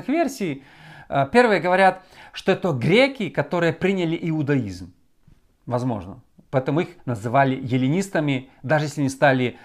версий. А, первые говорят, что это греки, которые приняли иудаизм. Возможно. Поэтому их называли еллинистами, даже если не стали,